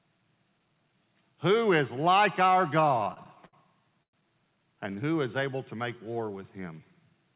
Who is like our God? and who is able to make war with him?